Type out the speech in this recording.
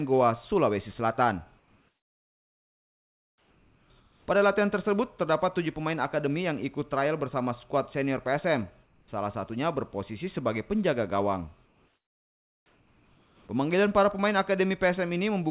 Goa, Sulawesi Selatan. Pada latihan tersebut terdapat tujuh pemain akademi yang ikut trial bersama skuad senior PSM, salah satunya berposisi sebagai penjaga gawang. Pemanggilan para pemain akademi PSM ini membuka